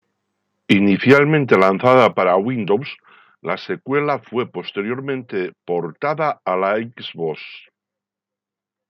Inicialmente lanzada para Windows, la secuela fue posteriormente portada a la Xbox.